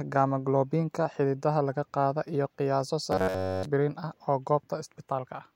gamma globulin-ka xididada laga qaada iyo qiyaaso sare oo asbiriin ah oo goobta isbitaalka ah.